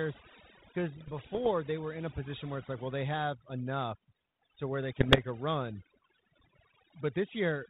because before they were in a position where it's like, well, they have enough to where they can make a run. But this year,